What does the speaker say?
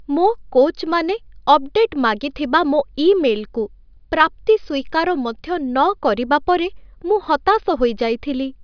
ମୋ କୋଚ୍‌ମାନେ ଅପଡେଟ୍ ମାଗିଥିବା ମୋ ଇମେଲ୍‌କୁ ପ୍ରାପ୍ତି ସ୍ୱୀକାର ମଧ୍ୟ ନକରିବା ପରେ ମୁଁ ହତାଶ ହୋଇଯାଇଥିଲି।